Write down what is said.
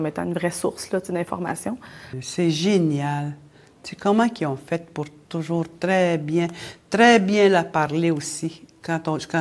étant une vraie source d'information. C'est génial. comment ils ont fait pour toujours très bien, très bien la parler aussi. Quand,